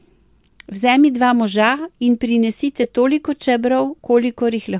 Vzemi dva moža in prinesite toliko čebrov, kolikor jih